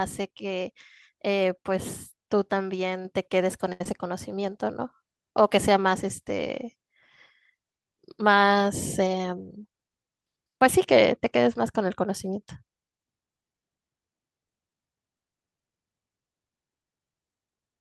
hace que eh, pues tú también te quedes con ese conocimiento, ¿no? O que sea más, este, más, em, pues sí, que te quedes más con el conocimiento.